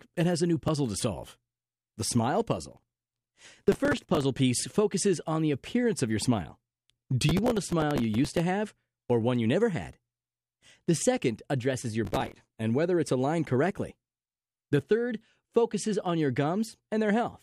and has a new puzzle to solve the smile puzzle. The first puzzle piece focuses on the appearance of your smile. Do you want a smile you used to have or one you never had? The second addresses your bite and whether it's aligned correctly. The third focuses on your gums and their health.